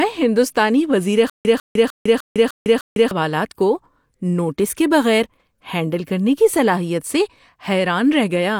میں ہندوستانی وزیر سوالات کو نوٹس کے بغیر ہینڈل کرنے کی صلاحیت سے حیران رہ گیا!